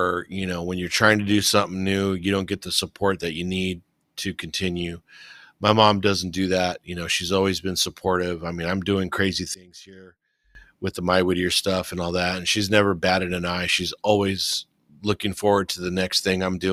you know, when you're trying to do something new, you don't get the support that you need to continue. My mom doesn't do that. You know, she's always been supportive. I mean, I'm doing crazy things here with the My Whittier stuff and all that. And she's never batted an eye. She's always looking forward to the next thing I'm